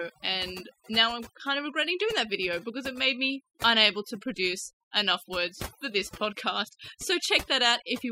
and now I'm kind of regretting doing that video because it made me unable to produce enough words for this podcast. So check that out if you